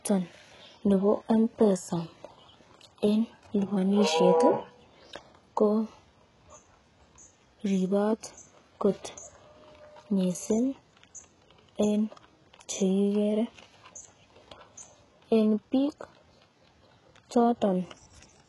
noton nebo Mpesa eng lipanisyet ko ripat kot missing eng chekigere, eng bik choton